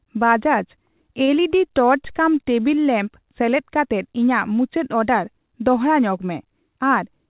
Bajaj LED torch ᱠᱟᱢ table lamp ᱥᱮᱞᱮᱫ ᱠᱟᱛᱮᱫ ᱤᱧᱟᱜ ᱢᱩᱪᱟᱹᱰ ᱚᱰᱟᱨ ᱫᱚᱲᱦᱟ ᱧᱚᱜᱢᱮ ᱟᱨ